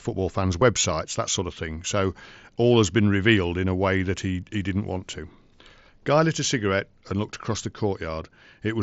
football fans' websites, that sort of thing. So all has been revealed in a way that he, he didn't want to. Guy lit a cigarette and looked across the courtyard. It was